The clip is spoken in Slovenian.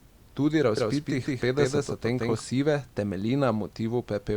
Tudi razvpitih Petdeset odtenkov sive temelji na motivu